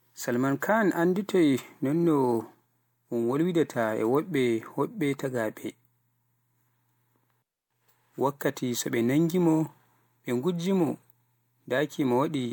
Salma Khan annditoy nonno un walwidataa e woɓɓe hoɓɓe tagaaɓe, wakkati so ɓe nangimo daki mo waɗi